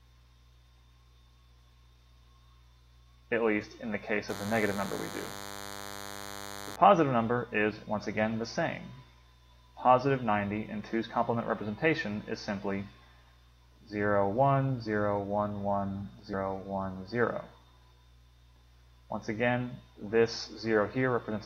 At least in the case of the negative number we do. The positive number is, once again, the same. Positive 90 in 2's complement representation is simply 0, 1, 0, 1, 1, 0, 1, 0. Once again, this 0 here represents